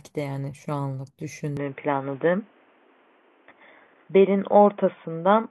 de yani şu anlık düşündüğüm, planladığım. belin ortasından